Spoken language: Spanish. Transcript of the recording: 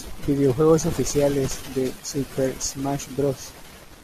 videojuegos oficiales de "Super Smash Bros.